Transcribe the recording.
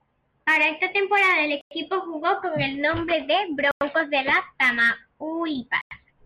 Para esta temporada el equipo jugó con el nombre de "Broncos de Tamaulipas".